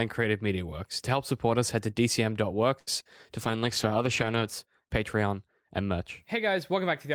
and Creative Media Works. To help support us, head to dcm.works to find links to our other show notes, Patreon, and merch. Hey guys, welcome back to the